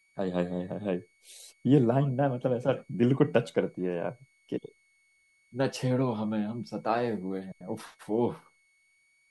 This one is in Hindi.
हाय हाय हाय हाय हाय ये लाइन ना मतलब ऐसा दिल को टच करती है यार न छेड़ो हमें हम सताए हुए हैं उफ ओह